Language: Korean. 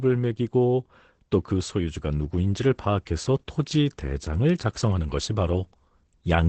매기고 또 그 소유주가 누구인지를 파악해서 토지 대장을 작성하는 것이 바로